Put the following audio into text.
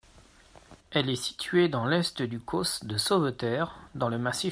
Elle est située dans l'est du causse de Sauveterre, dans le Massif